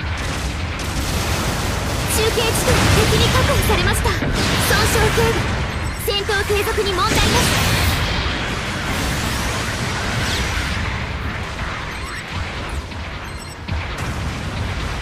中継地点が敵に確保されました損傷軽減戦闘継続に問題なし